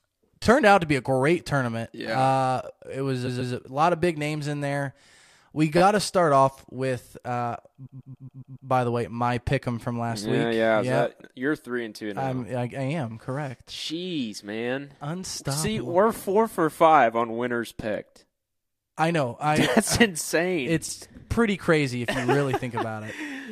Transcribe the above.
turned out to be a great tournament. Yeah, uh, it was a lot of big names in there. We got to start off with, uh, by the way, my pick'em from last yeah, week. Yeah, yeah. You're three and two now. I'm, I, I am correct. Jeez, man, unstoppable. See, we're four for five on winners picked. I know. I That's I, insane. It's pretty crazy if you really think about it.